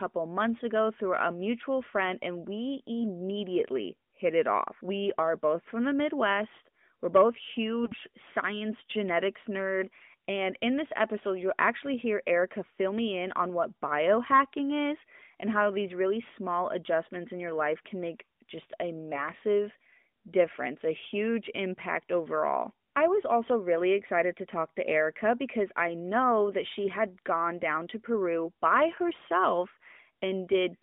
couple months ago through a mutual friend, and we immediately hit it off. We are both from the Midwest. We're both huge science genetics nerd, and in this episode you'll actually hear Erica fill me in on what biohacking is and how these really small adjustments in your life can make just a massive difference, a huge impact overall. I was also really excited to talk to Erica because I know that she had gone down to Peru by herself and did